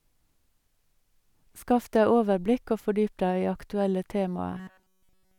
Skaff deg overblikk, og fordyp deg i aktuelle temaer.